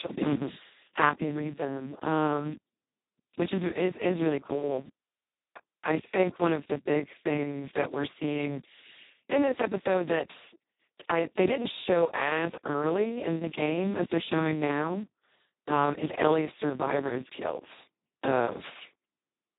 she'll be mm-hmm. happy and read them um, which is, is is really cool I think one of the big things that we're seeing in this episode that I they didn't show as early in the game as they're showing now um, is Ellie's survivor's guilt of